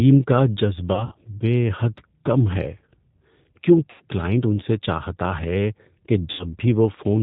team کا جذبہ بے حد کم ہے کیونکہ کلائنٹ ان سے چاہتا ہے کہ بھی وہ فون